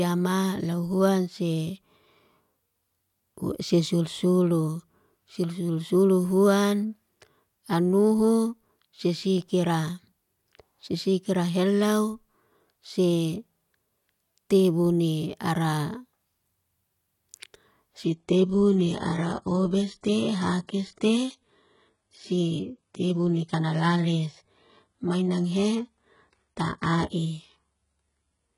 ma lau huan sesulsulu. Sesulsulu huan anuhu sisi kira, sisi kira helau si tebuni araa. Si tebuni ara obeste hakeste, si tebuni kanalales mainanghe ta'ai.